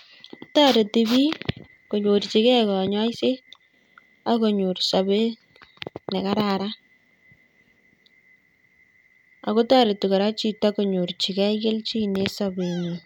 Toreti piik konyorchikei kanyoiset ak konyor sobet ne kararan, ako toreti kora chito konyorchikei kelchin eng sobenyi.